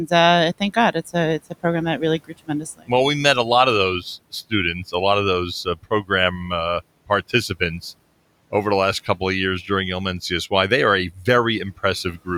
uh, thank God, it's a it's a program that really grew tremendously. Well, we met a lot of those students, a lot of those uh, program uh, participants over the last couple of years during LMNCSY. They are a very impressive group.